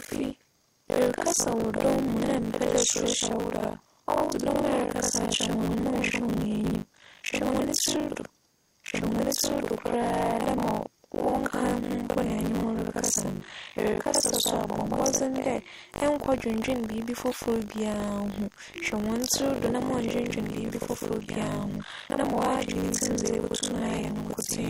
Kofi, erekasa wͻ dͻm mu na emmpɛ dɛ suro hyɛ wo do a, ͻwo dze dͻm a erekasa akyerɛ hͻn no mma nnhwɛ hͻn enyim. Hwɛ hͻn tsir do, hwɛ hͻn tsir do koraa dɛ ma wͻnnka ho mpo na enye hͻn rekasa no. Erekasa so a, bͻ mbͻdzen dɛ nnkͻdwendwen biribi fofor biara ho. Hwɛ hͻn tsir do na mma nndwen biribi fofor biara ho na ma w'adwen ntsim dza ibotum ayɛ nkotsee